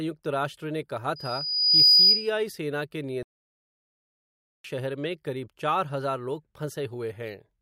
संयुक्त राष्ट्र ने कहा था, कि सीरियाई सेना के नियंत्रण शहर में, करीब चार हज़ार लोग फंसे हुए हैं.